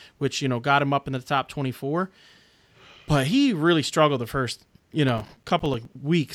which, you know, got him up in the top 24. But he really struggled the first, you know, couple of weeks